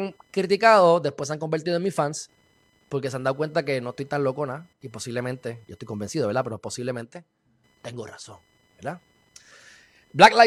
han criticado después se han convertido en mis fans porque se han dado cuenta que no estoy tan loco nada y posiblemente, yo estoy convencido, ¿verdad? Pero posiblemente tengo razón, ¿verdad? Black Lives